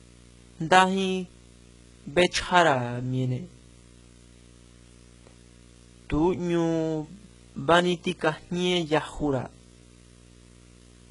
ndájín béchjára̱ mi̱e̱ne̱ tu̱úñu banítikajíén yajura̱